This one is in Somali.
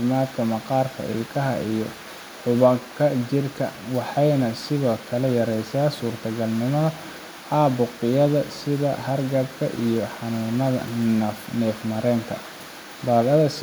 caafimaadka maqaarka, ilkaha, iyo xuubabka jirka waxayna sidoo kale yareysaa suurtagalnimada caabuqyada sida hargabka iyo xanuunada neefmareenka baradhada